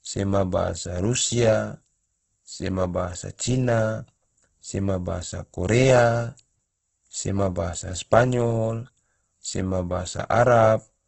sema bahasa rusia, sema bahasa cina, sema bahasa korea, sema bahasa spanyol, sema bahasa arab,